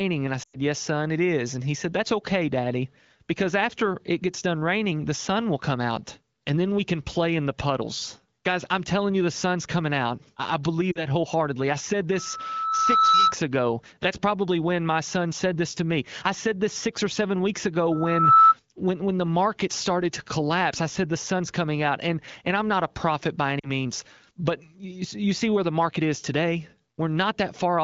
raining. And I said, Yes, son, it is. And he said, That's okay, Daddy, because after it gets done raining, the sun will come out, and then we can play in the puddles. Guys, I'm telling you, the sun's coming out. I believe wholeheartedly. I said this six weeks ago. That's probably when my son said this to me. I said this six or seven weeks ago when when when the market started to collapse, I said the sun's coming out, and and I'm not a prophet by any means, but you, you see where the market is today. We're not that far